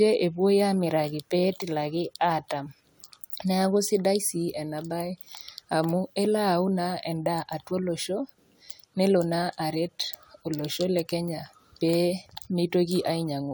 epuoi aamiraki pee etumoki atam, neaku sidai sii ena baye amu elo ayau endaa naa atua olosho. Nelo naa aret olosho le Kenya pee meitoki ainyang'u